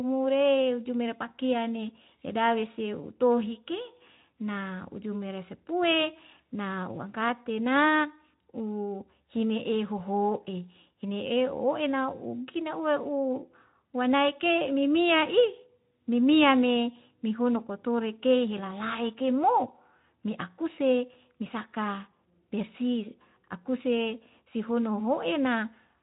jumur re ujumera pakiane edawese utohi ke na uju meresep pue na u angkatena u hine'e hoho'e hine'e hoho'e enau ungkina uwe u wanai ke mimia i mimia me mehono kotore ke helalae ke mo' me akuse misika bersi akuse sihono hoho'ena